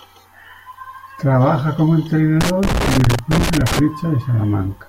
Trabaja como entrenador en El club La Flecha de Salamanca.